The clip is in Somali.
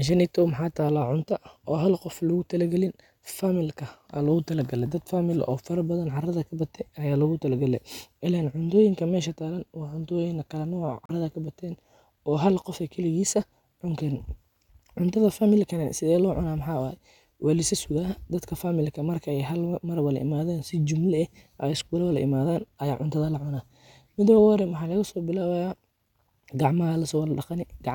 Meshaneytow maxa tala cunta, oo xal gof lagutalaqalin, family kah ayal ogutalagale, dad family oo farabadan carada kabatee aya logutalagalee, ilen cuntoyinkan mesha tagaan wa cuntoyin kale noc carada kabateen, oo hal gof ah kiliqisaa cunkarin, cuntada familka sidhe lo cunaa Maxa waye walisasugaa, dadka familka markay hal meel wadaa imadaan si jumla eh aya iskulawadaa imaadaan aya har mar eh cuntadaa lacunaa, mida oguhore waxa lagadobilabaya, gacmaxa lasowada dagaani,